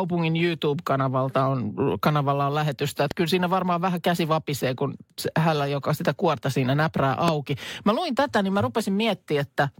kaupungin YouTube-kanavalta on, kanavalla on lähetystä. Että kyllä siinä varmaan vähän käsi vapisee, kun hällä, joka sitä kuorta siinä näprää auki. Mä luin tätä, niin mä rupesin miettimään, että